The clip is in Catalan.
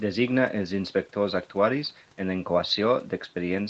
Designa els inspectors actuaris en la incoació d'expedients